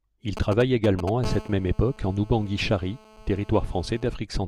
Il travaille également à cette même époque en Oubangui-Chari, territoire français d'Afrique